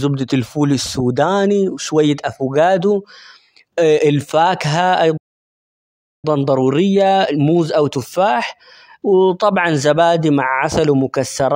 زبدة الفول السوداني، وشوية أفوكادو، الفاكهة أيضًا ضرورية الموز ،أو تفاح ، وطبعًا زبادي مع عسل، ومكسرات